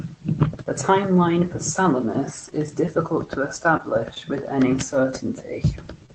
The time-line for Salamis is difficult to establish with any certainty.